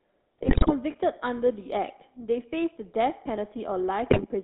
if convicted under the Act they face the death penalty or life